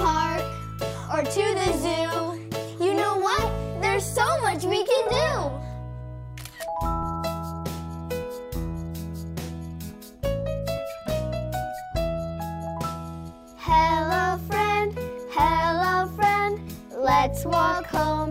Let's walk home,